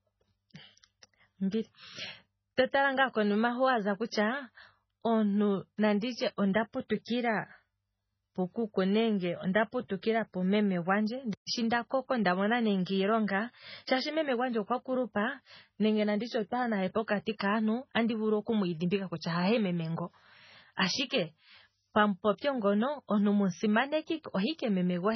to tala ngaa konima hu waza kutya, nanditye onda putukila pukuku nenge onda putukila pumeme gwandje, sha ndakoko ndamona nande iilonga, shaashi meme gwandje okwa kulupa. nanditye otwaha nahe nande opo kati kaantu andi vulu oku mwiidhimbika kutya hahe meme ngoo, ashike pamu popyo ngono omuntu mum'simaneka ike, ohe ike meme gohe